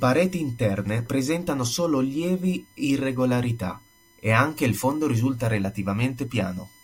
pareti interne presentano solo lievi irregolarità, e anche il fondo risulta relativamente piano.